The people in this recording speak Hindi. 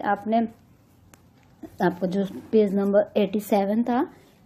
आपने आपका जो पेज नंबर एटी सेवन था